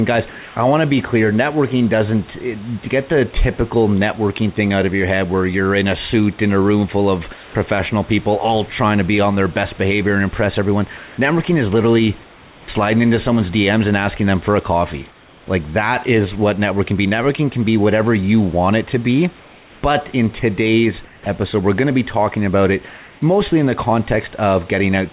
guys, I want to be clear. Networking doesn't it, get the typical networking thing out of your head where you're in a suit in a room full of professional people all trying to be on their best behavior and impress everyone. Networking is literally sliding into someone's DMs and asking them for a coffee. Like that is what networking can be. Networking can be whatever you want it to be. But in today's episode, we're going to be talking about it mostly in the context of getting out